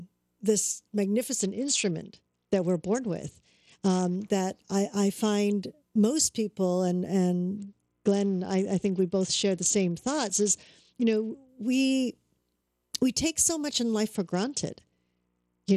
this magnificent instrument that we're born with um, that I, I find most people and and Glenn, I, I think we both share the same thoughts is, you know, we we take so much in life for granted you